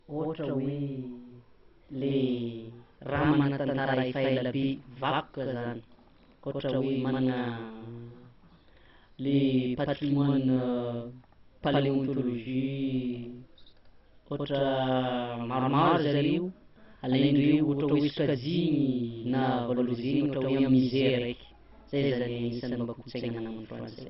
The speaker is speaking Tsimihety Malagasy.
ohatra hoe le raha mantantara efa elabe vakoka zany manana le patrimoine paleontolojia ohatra maromaro zareo alaindreoohatra hoe sokajiany na valôrizeny phatra hoe amy muze araiky, zay zany mba kolontsainy ananan'ny frantsay.